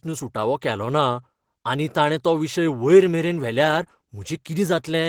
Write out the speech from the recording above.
सुटावो केलो ना आनी ताणें तो विशय वयर मेरेन व्हेल्यार म्हजें कितें जातलें?